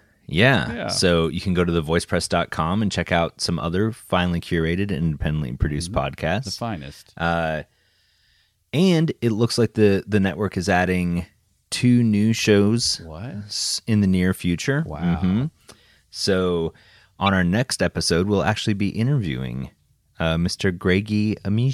Yeah. yeah. So you can go to thevoicepress.com and check out some other finely curated and independently produced mm-hmm. podcasts. The finest. Uh, and it looks like the the network is adding two new shows what? in the near future. Wow. Mm-hmm. So on our next episode, we'll actually be interviewing uh, Mr. Greggy Amisial